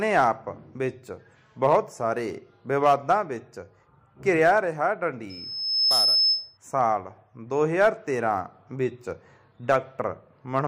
ਆਪ ਵਿੱਚ ਬਹੁਤ ਸਾਰੇ ਵਿਵਾਦਾਂ ਵਿੱਚ ਘਿਰਿਆ ਰਿਹਾ ਡੰਡੀ ਪਰ ਸਾਲ 2013 ਵਿੱਚ ਡਾਕਟਰ